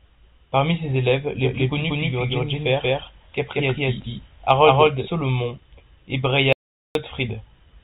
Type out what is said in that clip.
Parmi ses élèves les plus connus figurent Jennifer Capriati, Harold Solomon et Brian Gottfried.